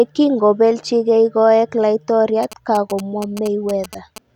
Yekingobeljingei koek Laitoriat, kakomwa Mayweather.